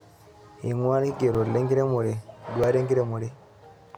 Eing'uaa ilkigerot lenkirmore:Nduat enkiremore .